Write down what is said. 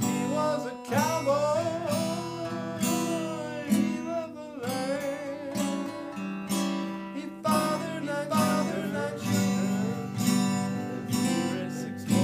He was a cowboy. He loved the land. He fathered nine children, he raised six